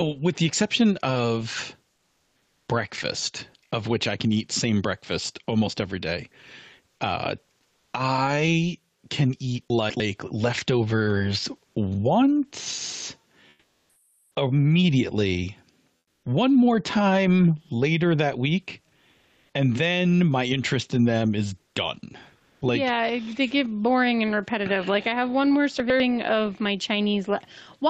with the exception of breakfast, of which I can eat same breakfast almost every day, uh, I can eat like leftovers once immediately, one more time later that week, and then my interest in them is done. Like yeah, they get boring and repetitive. Like I have one more serving of my Chinese. Le- Why